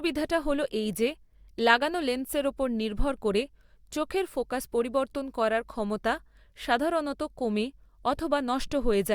অসুবিধাটি হল এই যে লাগানো লেন্সের ওপর নির্ভর করে চোখের ফোকাস পরিবর্তন করার ক্ষমতা সাধারণত কমে অথবা নষ্ট হয়ে